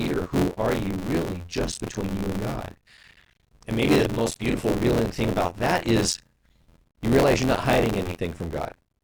hear? Who are you really just between you and God? And maybe the most beautiful, revealing thing about that is you realize you're not hiding anything from God.